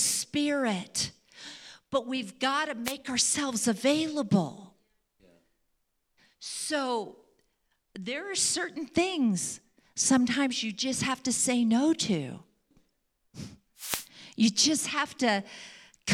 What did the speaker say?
Spirit, but we've got to make ourselves available. So there are certain things sometimes you just have to say no to. You just have to